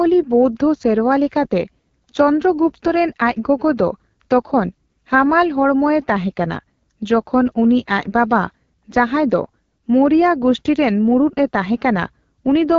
ᱵᱳᱩᱫᱷᱳ ᱥᱮᱨᱣᱟ ᱞᱮᱠᱟᱛᱮ, ᱪᱚᱱᱫᱨᱚᱜᱩᱯᱛᱚ ᱨᱮᱱ ᱟᱪ ᱜᱚᱜᱚ ᱫᱚ ᱛᱚᱠᱷᱚᱱ ᱦᱟᱢᱟᱞ ᱦᱚᱲᱢᱚᱭᱮ ᱛᱟᱦᱮᱠᱟᱱᱟ ᱡᱚᱠᱷᱚᱱ ᱩᱱᱤ ᱟᱪ ᱵᱟᱵᱟᱼᱡᱟᱦᱟᱭ ᱫᱚ ᱢᱳᱨᱤᱭᱟ ᱜᱩᱥᱴᱷᱤᱨᱮᱱ ᱢᱩᱲᱩᱛᱮ ᱛᱟᱦᱮᱠᱟᱱᱟᱼ ᱩᱱᱤ ᱫᱚ